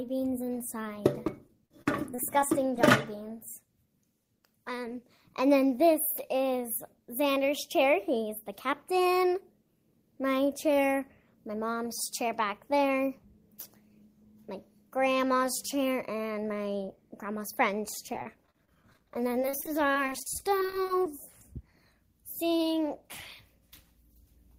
beans inside. Disgusting jelly beans. Um, and then this is Xander's chair. He's the captain. My chair. My mom's chair back there. My grandma's chair and my grandma's friend's chair. And then this is our stove, sink,